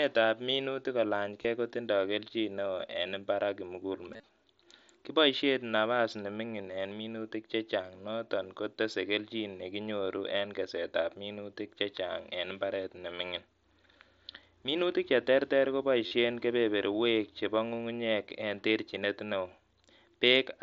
ab minutik kolanygei ko tindoi keljin neo en imbar ak kimugulmet. Kiboisien nabas ne mining en minutik chechang noton ko tese keljin ne kinyoru en keset ab minutik chechang en imbaret ne mining. Minutik che terter koboisien kebeberwek chebo ng'ung'unyek en terchinet neo. Beek